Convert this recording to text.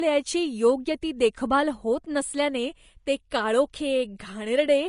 योग्य ती देखभाल होत नसल्याने ते काळोखे, घाणेरडे